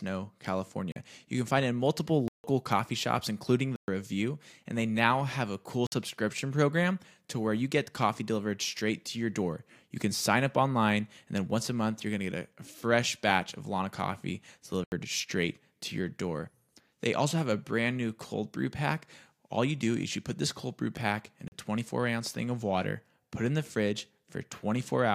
California. You can find it in multiple local coffee shops, including The Revue, and they now have a cool subscription program to where you get coffee delivered straight to your door. You can sign up online, and then once a month, you're gonna get a fresh batch of Lanna Coffee delivered straight to your door. They also have a brand new cold brew pack. All you do is you put this cold brew pack in 24 ounce thing of water, put it in the fridge, for 24